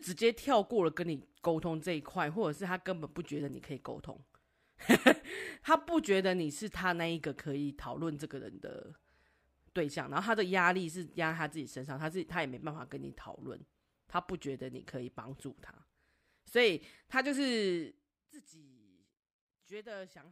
直接跳过了跟你沟通这一块，或者是他根本不觉得你可以沟通，他不觉得你是他那一个可以讨论这个人的。对象，然后他的压力是压他自己身上，他自己他也没办法跟你讨论，他不觉得你可以帮助他，所以他就是自己觉得想